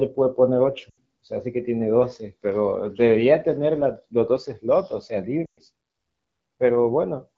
le puede poner ocho. O sea, así que tiene 12, pero debería tener la- los dos slots, o sea, libres. Pero bueno,